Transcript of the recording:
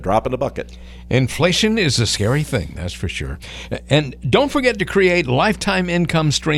drop in the bucket. Inflation is a scary thing, that's for sure. And don't forget to create lifetime income streams